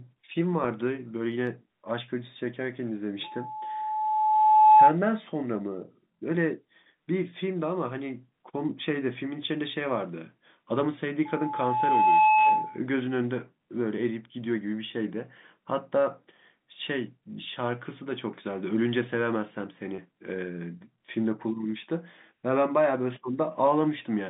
film vardı böyle yine aşk acısı çekerken izlemiştim. Senden sonra mı? Böyle bir filmdi ama hani kom şeyde filmin içinde şey vardı. Adamın sevdiği kadın kanser oluyor işte. Gözünün önünde böyle eriyip gidiyor gibi bir şeydi. Hatta şey şarkısı da çok güzeldi. Ölünce sevemezsem seni e, filmde kullanılmıştı. Ve ben bayağı böyle sonunda ağlamıştım yani.